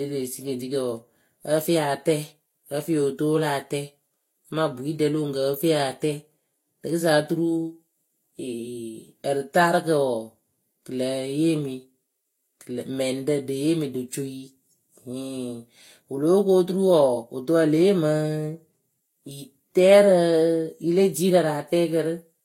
lǝ̈ rɨ etikeŋtikǝ wɔɔ, ǝ́ǝ fɨ yɩ atɛɛ ǝ́ǝ fɨ yɨ o otoolu atɛɛ amaa bwiiɖɛ lo oŋuŋkǝ ǝ fɨ yɨ atɛɛ. Rɨkɨsa oturu eee ǝrɨtaarɨkǝ wɔɔ kɨ lǝǝ yeemi. Kɨ lǝ, mɛŋɖǝ ɖe yeemi ɖo co yi, ɩŋhɩɩŋ wɨ lóo ku oturu wɔɔ wɨ tɨ a lée yee mɨŋŋŋ Yi tɛɛ rɨ yɨle jiirǝ rɨ atɛɛkǝ rɨ.